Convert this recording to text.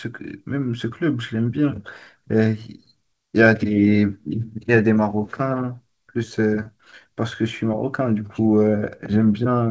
que- même ce club, je l'aime bien. Euh, Il y a des, il y a des Marocains, plus euh, parce que je suis Marocain, du coup, euh, j'aime bien